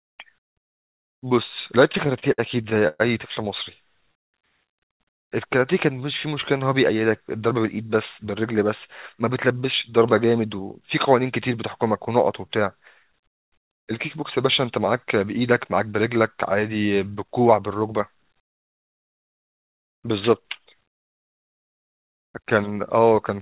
بص لعبت كاراتيه أكيد زي أي طفل مصري الكاراتيه كان مش في مشكله ان هو بيأيدك الضربه بالايد بس بالرجل بس ما بتلبسش الضربه جامد وفي قوانين كتير بتحكمك ونقط وبتاع الكيك بوكس يا باشا انت معاك بايدك معاك برجلك عادي بالكوع بالركبه بالظبط كان اه كان